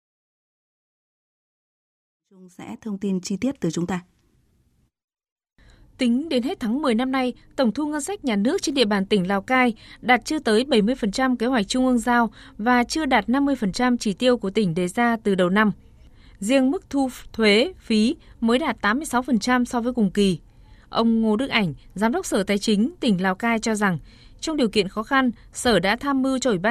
cửa ngay sau đây và các biên tập viên Xuân Lan và Thành Trung sẽ thông tin chi tiết từ chúng ta. Tính đến hết tháng 10 năm nay, tổng thu ngân sách nhà nước trên địa bàn tỉnh Lào Cai đạt chưa tới 70% kế hoạch trung ương giao và chưa đạt 50% chỉ tiêu của tỉnh đề ra từ đầu năm. Riêng mức thu thuế, phí mới đạt 86% so với cùng kỳ. Ông Ngô Đức Ảnh, Giám đốc Sở Tài chính tỉnh Lào Cai cho rằng trong điều kiện khó khăn, Sở đã tham mưu cho Ủy ban